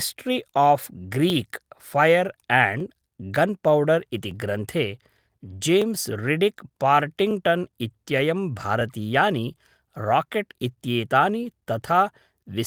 history of Greek fire and gunpowder इति ग्रन्थे James Riddick Partington इत्ययं भारतीयानि राकेट् इत्येतानि तथा